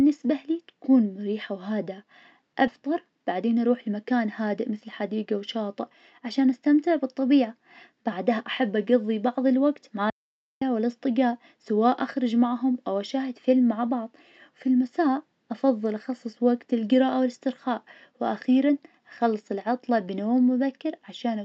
بالنسبة لي تكون مريحة وهادئة, ابدأ أفطر, بعدين أروح لمكان هادئ مثل حديقة أو شاطئ, عشان استمتع بالطبيعة, بعدها أحب أقضي بعض الوقت مع والأصدقاء, سواء اخرج معهم أو أشاهد فيلم مع بعض, في المساء, أفضل أخصص وقت للقراءة والاسترخاء, وأخيراً اخلص العطلة بنوم مبكر, عشان